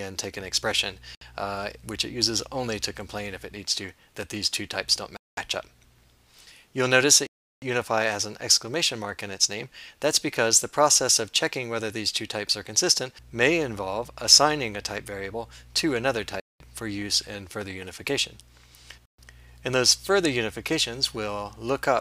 end take an expression, uh, which it uses only to complain if it needs to that these two types don't match up. You'll notice that unify has an exclamation mark in its name. That's because the process of checking whether these two types are consistent may involve assigning a type variable to another type for use in further unification. And those further unifications will look up